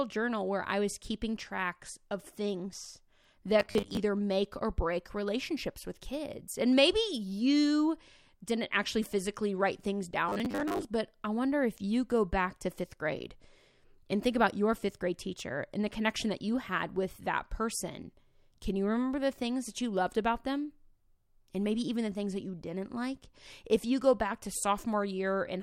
journal where I was keeping tracks of things that could either make or break relationships with kids. And maybe you didn't actually physically write things down in journals, but I wonder if you go back to fifth grade and think about your fifth grade teacher and the connection that you had with that person. Can you remember the things that you loved about them? And maybe even the things that you didn't like? If you go back to sophomore year in